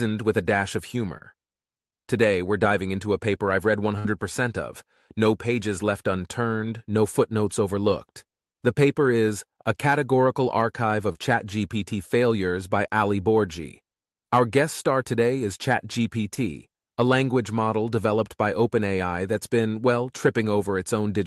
with a dash of humor. Today, we're diving into a paper I've read 100% of, no pages left unturned, no footnotes overlooked. The paper is A Categorical Archive of ChatGPT Failures by Ali Borji. Our guest star today is ChatGPT, a language model developed by OpenAI that's been, well, tripping over its own